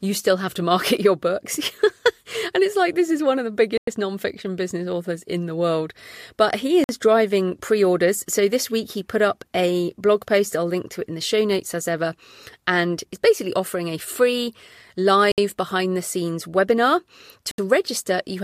you still have to market your books. and it's like this is one of the biggest non-fiction business authors in the world. But he is driving pre-orders. So this week he put up a blog post. I'll link to it in the show notes as ever, and it's basically offering a free live behind-the-scenes webinar. To register, you